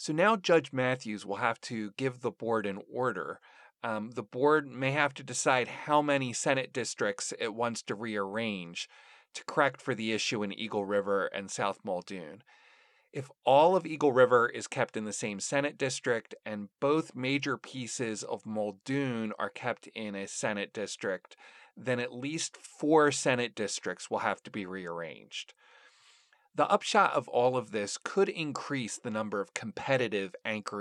So now Judge Matthews will have to give the board an order. Um, the board may have to decide how many Senate districts it wants to rearrange to correct for the issue in Eagle River and South Muldoon. If all of Eagle River is kept in the same Senate district and both major pieces of Muldoon are kept in a Senate district, then at least four Senate districts will have to be rearranged. The upshot of all of this could increase the number of competitive Anchorage